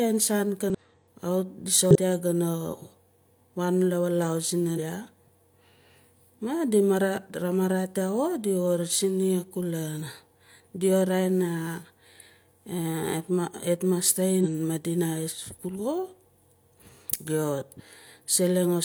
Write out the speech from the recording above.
soan kana kawit di soxot yah gana waan lawalau sinanda mah di marat ramarat ya xo di waah resin ni a kula di waah raa- in head master madina high school xo ka selang a